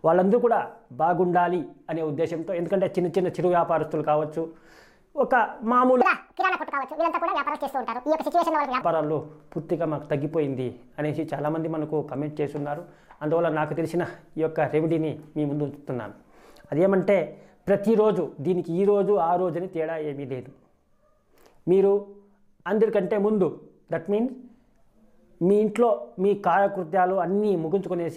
వాళ్ళందరూ కూడా బాగుండాలి అనే ఉద్దేశంతో ఎందుకంటే చిన్న చిన్న చిరు వ్యాపారస్తులు కావచ్చు ఒక మామూలుగా కిరాణా కొట్టు కావచ్చు వీళ్ళంతా కూడా వ్యాపారాలు చేస్తూ ఉంటారు ఈ యొక్క సిచ్యువేషన్లో వాళ్ళకి వ్యాపారాలు పూర్తిగా మాకు తగ్గిపోయింది అనేసి చాలామంది మనకు కమెంట్ చేస్తున్నారు అందువల్ల నాకు తెలిసిన ఈ యొక్క రెమెడీని మీ ముందు ఉంచుతున్నాను అదేమంటే ప్రతిరోజు దీనికి ఈ రోజు ఆ రోజు అని తేడా ఏమీ లేదు మీరు అందరికంటే ముందు దట్ మీన్స్ మీ ఇంట్లో మీ కార్యకృత్యాలు అన్నీ ముగించుకునేసి